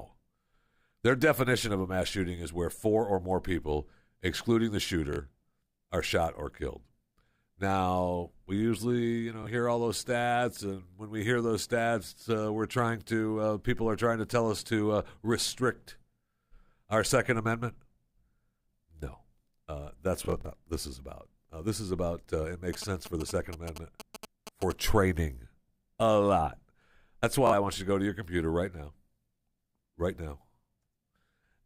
Their definition of a mass shooting is where four or more people, excluding the shooter, are shot or killed. Now, we usually, you know, hear all those stats, and when we hear those stats, uh, we're trying to, uh, people are trying to tell us to uh, restrict our Second Amendment. No, uh, that's what not, this is about. Uh, this is about, uh, it makes sense for the Second Amendment for training a lot. That's why I want you to go to your computer right now, right now,